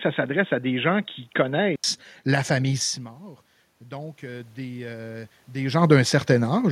ça s'adresse à des gens qui connaissent la famille Simard, donc euh, euh, des, gens d'un certain âge